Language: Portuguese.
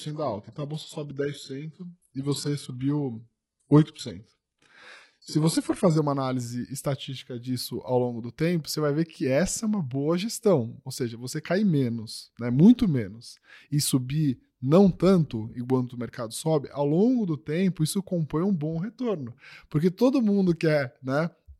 da alta. Então a bolsa sobe 10% e você subiu 8%. Se você for fazer uma análise estatística disso ao longo do tempo, você vai ver que essa é uma boa gestão. Ou seja, você cai menos, né? muito menos, e subir não tanto enquanto o mercado sobe, ao longo do tempo isso compõe um bom retorno. Porque todo mundo quer, né?